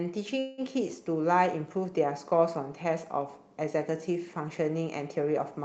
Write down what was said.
teaching kids to lie improve their scores on tests of executive functioning and theory of